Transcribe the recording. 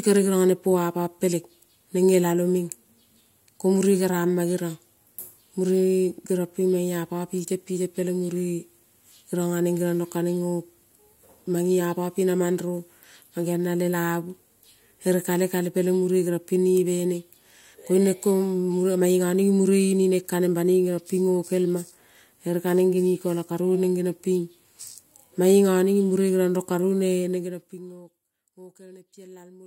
gerang anang po apang peleng neng ngelalo menga. Ko mure gerama geriong. Mure keriong ping baia pa piteng piteng peleng mure geriong anenggeriong kaneng ngo mange apa pi na mandro mangeong na lelavu ere kale kale peleng mure geriongpi neve neng. Koling nengkong muge mange gane gi mure ini neng kaneng banoi negiong ping ngokel ma ere kaneng gene kolang karu neng, neng ngokel neng piel almole.